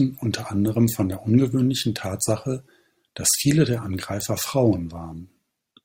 unter anderem von der ungewöhnlichen Tatsache, dass viele der Angreifer Frauen waren.